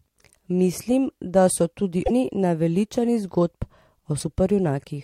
Mislim, da so tudi oni naveličani zgodb o superjunakih.